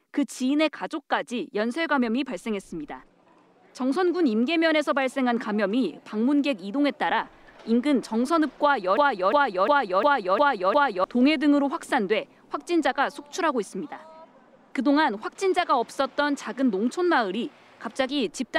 그 지인의 가족까지 연쇄 감염이 발생했습니다. 정선군 임계면에서 발생한 감염이 방문객 이동에 따라 인근 정선읍과 열양면에 동해 등으로 확산돼 확진자가 속출하고 있습니다. 그동안 확진자가 없었던 작은 농촌 마을이 갑자기 집단